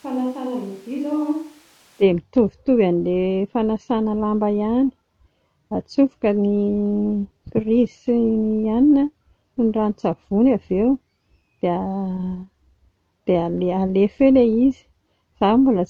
fanasana lovia izao a dia mitovitovy amin'ilay fanasana lamba ihany, atsofoka ny prise sy ny an a, sy ny ranon-tsavony avy eo, dia dia ilay alefa eo ilay izy. Izaho mbola